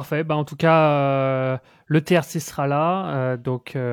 Parfait. Bah, en tout cas, euh, le TRC sera là. Euh, donc, euh,